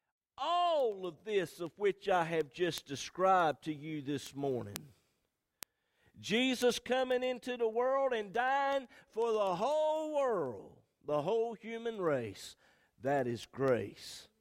All of this of which I have just described to you this morning. Jesus coming into the world and dying for the whole world, the whole human race. That is grace.